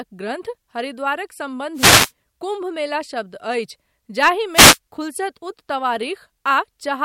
ग्रन्थ हरिद्वारक सम्बन्धमे कुम्भ मेला शब्द अछि जाहिमे खुलसत उत तवारीख आ चहार